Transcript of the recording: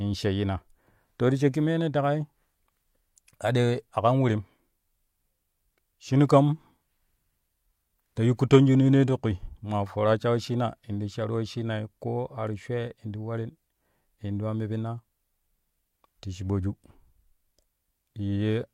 in sheiyyina ro ti shakki me ne teƙai aɗewe a kan wirim shinu kam ti yiu kuttoneeju ti kwi maa faraa sha wesshina in ti sharu wesshin koo ar shwee in to waron in to wa mibinna ti sho ɓoju ye